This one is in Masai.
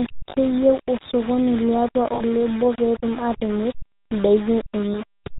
keyieu osokoni liatu oleboo peetum aatimir indaiki enye